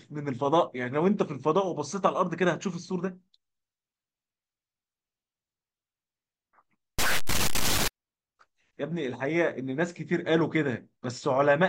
من الفضاء يعني لو انت في الفضاء وبصيت على الارض كده هتشوف السور ده يا ابني الحقيقه ان ناس كتير قالوا كده بس علماء